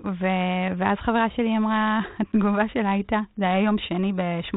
ו, ואז חברה שלי אמרה, התגובה שלה הייתה, זה היה יום שני בשמונה